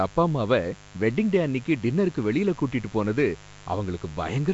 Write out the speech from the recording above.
அப்பா அம்மாவ wedding day அன்னிக்கு டின்னருக்கு வெளியில கூட்டிட்டு போனது அவங்களுக்கு பயங்கர